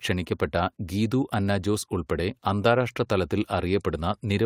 ക്ഷണിക്കപ്പെട്ട ഗീതു അന്ന ജോസ് ഉൾപ്പെടെ അന്താരാഷ്ട്ര തലത്തിൽ അറിയപ്പെടുന്ന